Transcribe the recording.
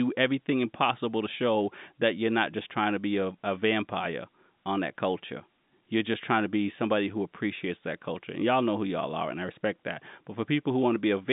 do everything impossible to show that you're not just trying to be a, a vampire on that culture you're just trying to be somebody who appreciates that culture and y'all know who y'all are and i respect that but for people who want to be a